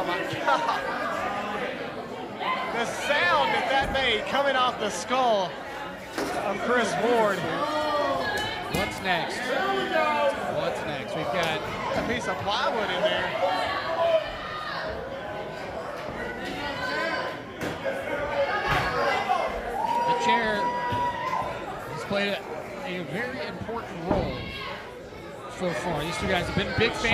my God. The sound that that made coming off the skull of Chris Ward. What's next? What's next? We've got a piece of plywood in there. chair played a, a very important role so far. These two guys have been big fans